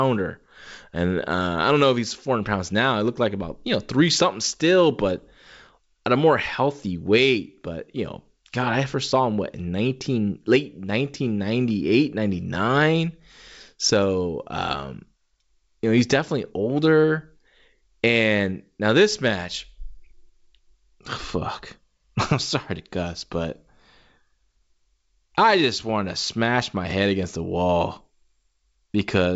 pounder, and uh, I don't know if he's 400 pounds now. It looked like about you know three something still, but at a more healthy weight. But you know, God, I first saw him what in 19 late 1998, 99. So um, you know, he's definitely older. And now this match, fuck. I'm sorry to Gus, but I just want to smash my head against the wall because